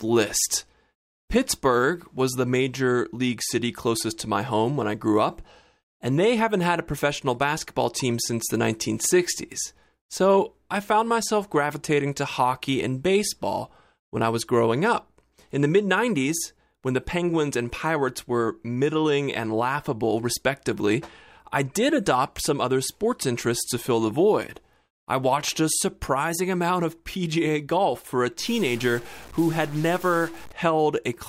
list. Pittsburgh was the major league city closest to my home when I grew up, and they haven't had a professional basketball team since the 1960s. So I found myself gravitating to hockey and baseball when I was growing up. In the mid 90s, when the Penguins and Pirates were middling and laughable, respectively, I did adopt some other sports interests to fill the void. I watched a surprising amount of PGA golf for a teenager who had never held a